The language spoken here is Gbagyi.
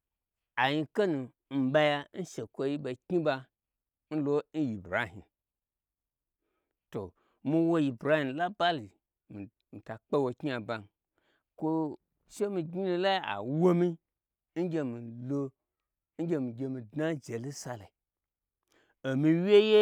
anyi kanu n ɓaya n shekwoyi ɓei knyiɓa nlon ibrahim to mi wo ibrahim labali to mita kpe wo knyi abam kwo she mi gnyilolai awo mi ngye milo ngye migye mi dna n jelusalem omi wye ye